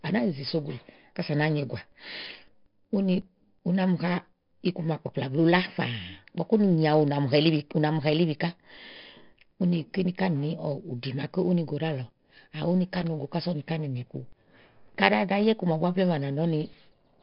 à náa zìzì so uguɖi kasa à náa nye egùà. Úni una mi ha iku maa kplàkplà blù ulá fãa, igbɔké úni nyi awu, ùnà mi na ilíbi ùnà mi na ilíbi ká. Úni kíni ká nì núùɖi màa uni go ɖáà lɔ awu úni ká no go kása úne ŋè ku. Kàɖi à ɖa yá iku mawu plém, ànànɔ́ni